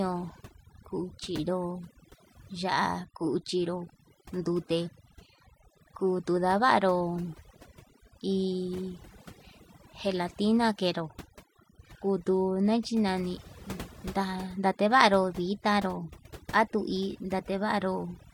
kuchinro ya'á kuchiro ndute, kutuu ndavaro hi gelatina enró kutu ndechi nani ndavaru itanró atii ndatevaru